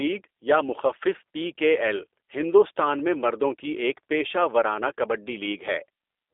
League یا مخفف P K L Hindustan میں مردوں کی ایک پیشہ ورانہ کبڈی لیگ ہے۔